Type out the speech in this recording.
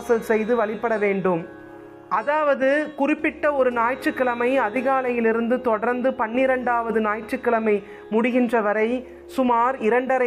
செய்து வழிபட வேண்டும் அதாவது குறிப்பிட்ட ஒரு ஞாயிற்றுக்கிழமை அதிகாலையிலிருந்து தொடர்ந்து பன்னிரெண்டாவது ஞாயிற்றுக்கிழமை முடிகின்ற வரை சுமார் இரண்டரை